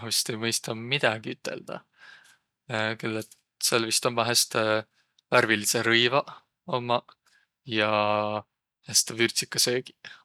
vaest ei mõistaq midägi üteldäq. Küll et sääl vaest ommaq häste värvilidseq rõivaq ommaq ja häste vürdsikaq söögiq.